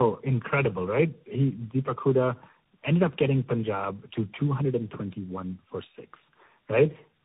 incredible, right? He Deepak Hooda ended up getting Punjab to 221 for six, right?